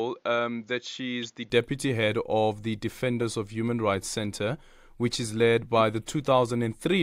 um, that she is the deputy head of the Defenders of Human Rights Center, which is led by the 2003